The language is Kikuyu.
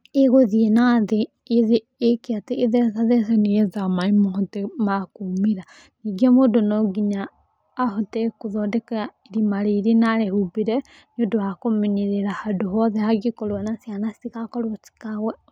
ĩgũthĩ nathĩ ĩtheca thece nĩgetha maĩ mahote makumĩra. Ningĩ mũndũ nonginya ahote gũthondeka ĩrima rĩrĩ na arĩhumbĩre nĩ ũndũ wa kũmenyerera handũ hothe angĩkorwo na ciana citigakorwo citikagũe,